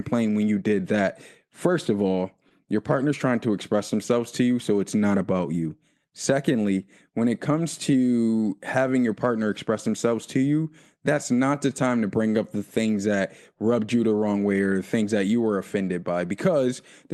complained when you did that. First of all, your partner's trying to express themselves to you, so it's not about you. Secondly, when it comes to having your partner express themselves to you, that's not the time to bring up the things that rubbed you the wrong way or the things that you were offended by because